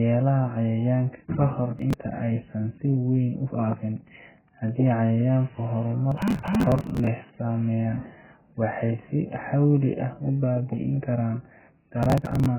waxyeellada cayayaanka kahor inta aysan si weyn u faafin. Haddii cayayaanku horumar hor leh sameeyaan, waxay si xawli ah u baabi’in karaan dalagga ama